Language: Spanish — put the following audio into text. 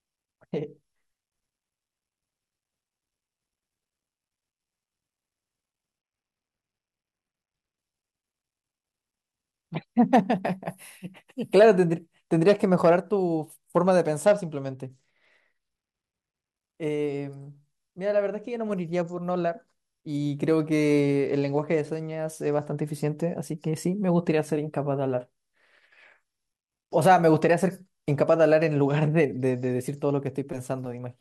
Claro, tendr- tendrías que mejorar tu forma de pensar simplemente. Eh, mira, la verdad es que yo no moriría por no hablar y creo que el lenguaje de señas es bastante eficiente, así que sí, me gustaría ser incapaz de hablar. O sea, me gustaría ser incapaz de hablar en lugar de, de- de decir todo lo que estoy pensando. Imagínate